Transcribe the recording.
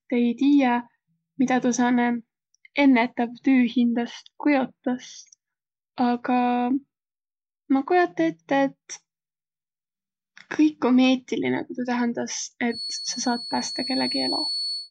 ei tiiäq, midä tuu sääne ennetav tüü hindäst kujotas. Aga ma kujota ette, et kõik om eetiline, ku tuu tähendäs, et sa saat pästä kellegi elo.